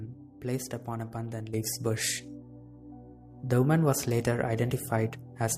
placed upon a pandan leaves bush. The woman was later identified as